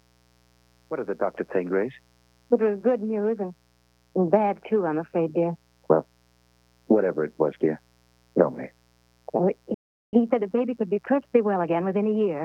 What did the doctor say, Grace? It was good news and, and bad, too, I'm afraid, dear. Well, whatever it was, dear, tell me. Well, he said the baby could be perfectly well again within a year.